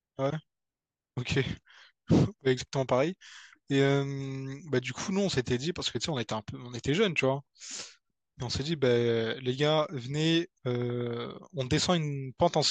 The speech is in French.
Ouais. Ok. Exactement pareil. Et euh, bah, du coup, nous, on s'était dit, parce que tu sais, on était un peu, on était jeunes, tu vois. Et on s'est dit, bah, les gars, venez, euh, on descend une pente en